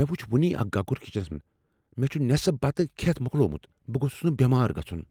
وچھ وٕنی اکھ گگر کچنس مےٚ چھ نٮ۪صف بتہٕ کھٮ۪تھ مۄکلوومت۔ بہٕ گوٚژھس نہٕ بٮ۪مار گژھن۔